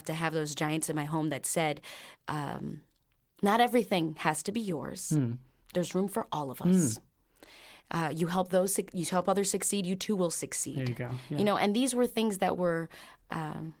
to have those giants in my home that said, um, "Not everything has to be yours. Mm. There's room for all of us." Mm. Uh, you help those you help others succeed you too will succeed there you go yeah. you know and these were things that were um,